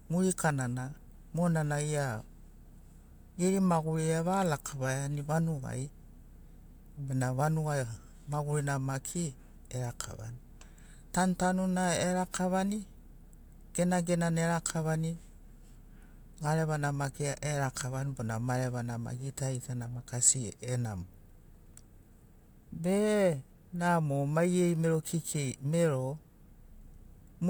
murikana na mona na gia geri maguri evagalakavaiani vanugai bena vanuga magurina maki erakavani tantanuna erakavani genagenana erakavani garevana maki erakavani bona marevana ma gitagitana maki asi enamoni be namo mai geri mero keikei mero mo